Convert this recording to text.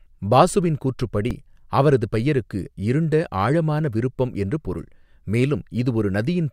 பாசுவின் கூற்றுப்படி, அவரது பெயருக்கு 'இருண்ட ஆழமான விருப்பம்' என்று பொருள், மேலும் இது ஒரு நதியின்